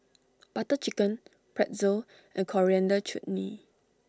Butter Chicken Pretzel and Coriander Chutney